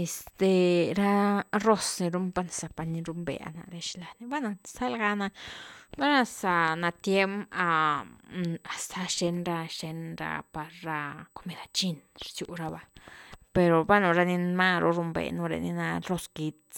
Este ra roz ni runve, zapa ni run’ve ná’re xilani, bueno stal ga nani valna za na tiem hasta xthen ra- xthen ra par ra comida chin rziu rava, per vel’na ni maru runvé un re ni na roz quitz,